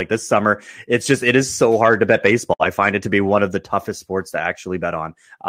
like this summer, it's just it is so hard to bet baseball. I find it to be one of the toughest sports to actually bet on.